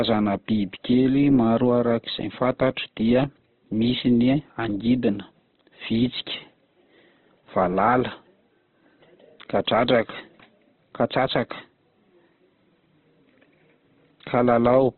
Karazana biby kely maro arak'izay fantatro dia misy ny angidina, vitsika, valala, kadradraka, katsatsaka, kalalao,